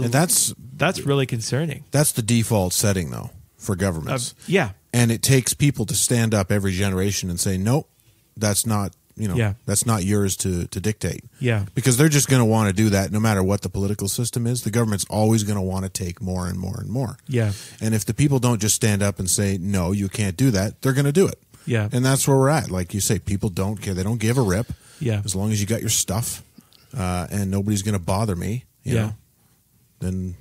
that's that's really concerning. That's the default setting though for governments. Uh, yeah. And it takes people to stand up every generation and say, nope, that's not you know yeah. that's not yours to to dictate yeah because they're just going to want to do that no matter what the political system is the government's always going to want to take more and more and more yeah and if the people don't just stand up and say no you can't do that they're going to do it yeah and that's where we're at like you say people don't care they don't give a rip yeah as long as you got your stuff uh, and nobody's going to bother me yeah know, then